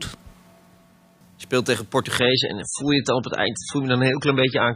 Je speelt tegen Portugezen en voel je het dan op het eind voel je me dan een heel klein beetje